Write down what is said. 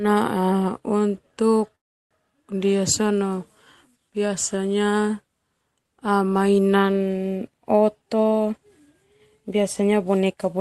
Untuk ndia sona biasanya mainan oto, biasanya boneka-boneka